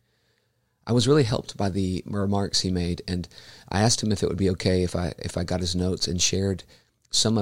I was really helped by the remarks he made, and I asked him if it would be okay if I if I got his notes and shared some